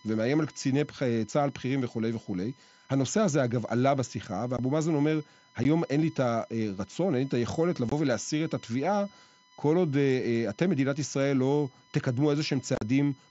ומאיים על קציני אה, צה"ל בכירים וכולי וכולי. הנושא הזה, אגב, עלה בשיחה, ואבו מאזן אומר, היום אין לי את הרצון, אין לי את היכולת לבוא ולהסיר את התביעה, כל עוד אה, אתם, מדינת ישראל, לא תקדמו איזה שהם צעדים